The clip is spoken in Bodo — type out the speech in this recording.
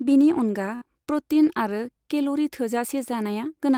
बिनि अनगा, प्र'टीन आरो केल'री थोजासे जानाया